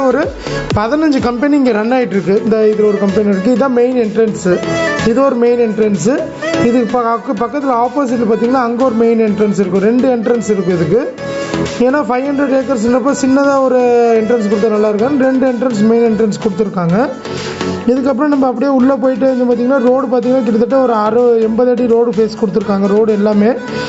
ஒரு பதினஞ்சு கம்பெனி இங்கே ரன் ஆகிட்டுருக்கு இந்த இதில் ஒரு கம்பெனி இருக்குது இதுதான் மெயின் என்ட்ரன்ஸு இது ஒரு மெயின் என்ட்ரன்ஸு இதுக்கு இப்போ பக்கத்தில் ஆப்போசிட்டில் பார்த்தீங்கன்னா அங்கே ஒரு மெயின் என்ட்ரன்ஸ் இருக்கும் ரெண்டு என்ட்ரன்ஸ் இருக்கும் இதுக்கு ஏன்னா ஃபைவ் ஹண்ட்ரட் ஏக்கர்ஸ்ன்றப்போ சின்னதாக ஒரு என்ட்ரன்ஸ் கொடுத்தா நல்லா இருக்கும் ரெண்டு என்ட்ரன்ஸ் மெயின் என்ட்ரன்ஸ் கொடுத்துருக்காங்க இதுக்கப்புறம் நம்ம அப்படியே உள்ளே போயிட்டு வந்து பார்த்திங்கன்னா ரோடு பார்த்திங்கன்னா கிட்டத்தட்ட ஒரு அறுபது எண்பது அடி ரோடு ஃபேஸ் கொடுத்துருக்காங்க ரோடு எல்லாமே